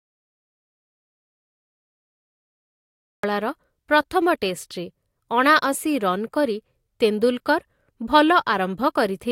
ଶୃଙ୍ଖଳାର ପ୍ରଥମ ଟେଷ୍ଟରେ ଅଣାଅଶି ରନ୍ କରି ତେନ୍ଦୁଲକର୍‌ ଭଲ ଆରମ୍ଭ କରିଥିଲେ